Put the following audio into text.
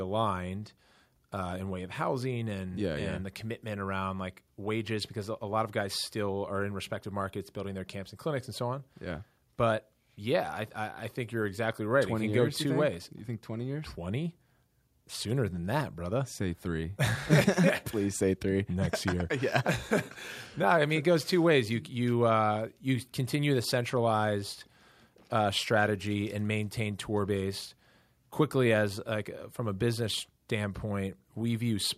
aligned uh, in way of housing and yeah, and yeah. the commitment around like wages because a lot of guys still are in respective markets building their camps and clinics and so on. Yeah, but yeah, I I, think you're exactly right. Twenty it can years, go two you ways. You think twenty years? Twenty? Sooner than that, brother. Say three. Please say three. Next year. yeah. no, I mean it goes two ways. You you uh, you continue the centralized uh, strategy and maintain tour based. Quickly as like from a business standpoint, we view